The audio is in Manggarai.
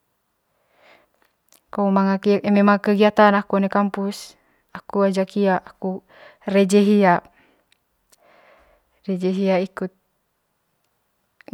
ko eme manga kegiatan aku one kampus aku ajak hia aku reje hia reje hia ikut